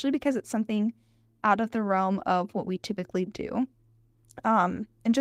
because it's something out of the realm of what we typically do. Um, and